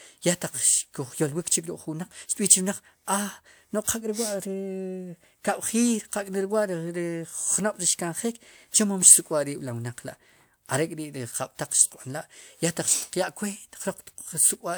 ya taq xkujyolwik chik ruk'jun wnaq xtb'iij chre wnaq a no'j qal k'rewa' ri kab'jiir qal ri wa ri jun jnob'xkanjik chemo mxsuk'b'a'riib' li wnaq la' are'k'ri' ri jab'taq xtiq b'anla' ya taq xtiq yaa kweent jroq xtiq suk'b'a